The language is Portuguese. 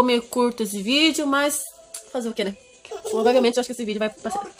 meio curto esse vídeo, mas fazer o que, né? Provavelmente eu acho que esse vídeo vai pra